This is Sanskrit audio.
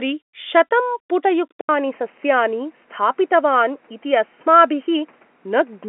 शतं पुटयुक्तानि सस्यानि स्थापितवान् इति अस्माभिः न